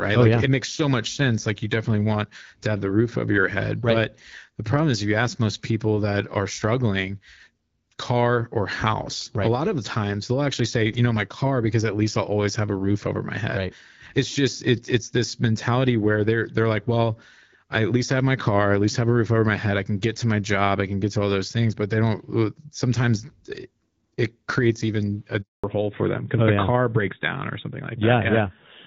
right? Oh, like yeah. it makes so much sense. Like you definitely want to have the roof over your head, right. but the problem is, if you ask most people that are struggling, car or house, right. a lot of the times they'll actually say, you know, my car because at least I'll always have a roof over my head. Right. It's just it, it's this mentality where they're they're like, well, I at least have my car, at least have a roof over my head, I can get to my job, I can get to all those things, but they don't. Sometimes it creates even a deeper hole for them because oh, the yeah. car breaks down or something like that. Yeah, yeah. yeah.